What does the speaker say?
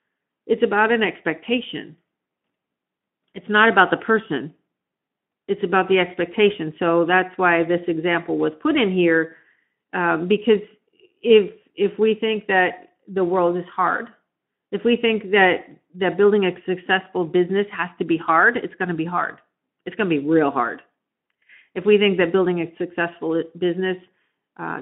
it's about an expectation. It's not about the person it's about the expectation. So that's why this example was put in here, um, because if if we think that the world is hard, if we think that that building a successful business has to be hard, it's going to be hard. It's going to be real hard. If we think that building a successful business uh,